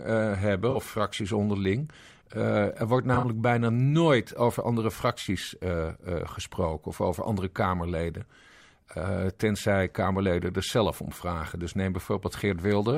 hebben, of fracties onderling. er wordt namelijk bijna nooit over andere fracties gesproken of over andere Kamerleden. Eh, tenzij Kamerleden er zelf om vragen. Dus neem bijvoorbeeld Geert Wilders.